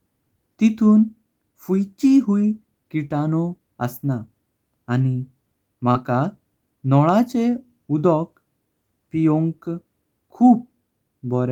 तितून फुंईची हुई किताणो असना। आना माका नोलाचे उदोक पियंक खूप बरे